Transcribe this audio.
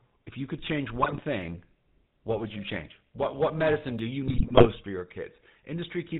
if you could change one thing, what would you change? What what medicine do you need most for your kids? Industry keeps